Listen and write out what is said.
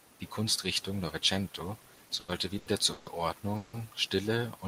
Die Kunstrichtung "Novecento" sollte wieder zur Ordnung, Stille